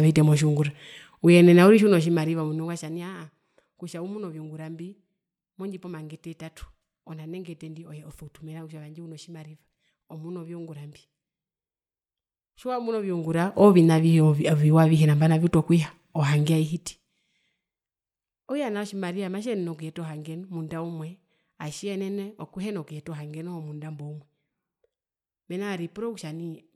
vehite motjiungura uyenena uriri tjiunotjimariva omundu ngo atja nii aahaaa kutja umune oviungura mbi mondjipe omangete yetatu onana engete ndi oyandja tjiwamunu oviungura oovina avihe oviwa nambano aviutu okuya ohange aihiti okutja nao tjimariva matjiyenene okuyeta ohange munda umwe atjiyenene okuhina kuyeta ohange noho munda imbo ware noho munda imbo umwe. Mena kutja ripura kutja nai